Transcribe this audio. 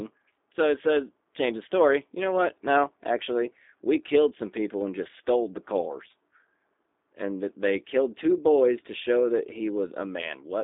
So it says, change the story. You know what? No, actually, we killed some people and just stole the cars. And that they killed two boys to show that he was a man. What